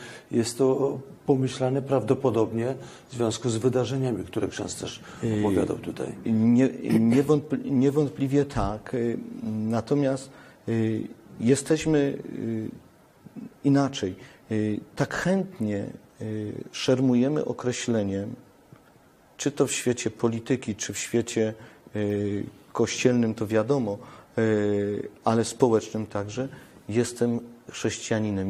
jest to pomyślane prawdopodobnie w związku z wydarzeniami, które ksiądz też yy, opowiadał tutaj. Nie, niewątpli, niewątpliwie tak, yy, natomiast yy, jesteśmy inaczej. Y, tak chętnie y, szermujemy określenie, czy to w świecie polityki, czy w świecie y, kościelnym, to wiadomo, ale społecznym także, jestem chrześcijaninem,